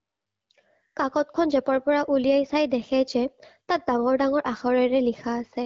কাকতখন জেপৰ পৰা উলিয়াই চাই দেখে যে তাত ডাঙৰ ডাঙৰ আখৰেৰে লিখা আছে